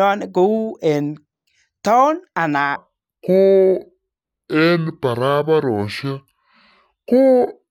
kou towm ana ko en barabaroshek. Ko